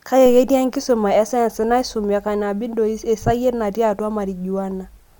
kake, ketii enkisuma escience naisumi e cannabinoids, esayiet natii atua marijuana.